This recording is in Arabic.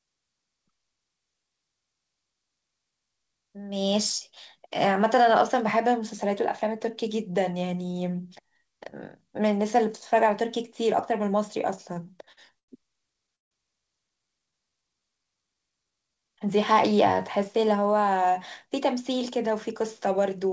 ماشي آه، عامة انا اصلا بحب المسلسلات والافلام التركي جدا يعني آه، من الناس اللي بتتفرج على تركي كتير اكتر من المصري اصلا دي حقيقة تحسي اللي هو في تمثيل كده وفي قصة برضو